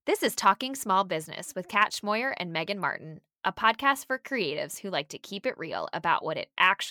This is Talking Small Business with Kat Schmoyer and Megan Martin, a podcast for creatives who like to keep it real about what it actually